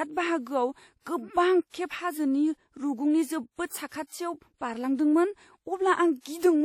बाहागोआव गोबां खेब हाजोनि रुगुंनि जोबोद खाथियाव बारलांदोंमोन अब्ला आं गिदोंमोन।